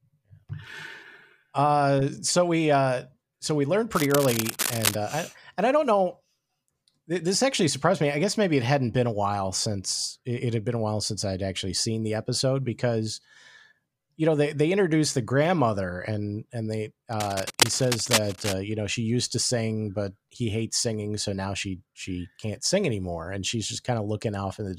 Uh, so we uh, so we learned pretty early, and uh, I, and I don't know. This actually surprised me. I guess maybe it hadn't been a while since it had been a while since I'd actually seen the episode because, you know, they, they introduced the grandmother and and they uh, he says that uh, you know she used to sing but he hates singing so now she she can't sing anymore and she's just kind of looking off into